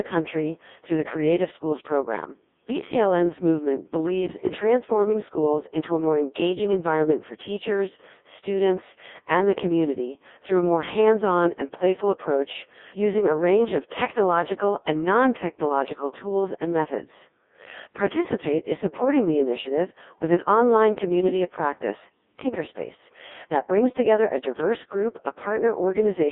country through the Creative Schools program. BCLN's movement believes in transforming schools into a more engaging environment for teachers, students, and the community through a more hands on and playful approach using a range of technological and non technological tools and methods. Participate is supporting the initiative with an online community of practice, Tinkerspace, that brings together a diverse group of partner organizations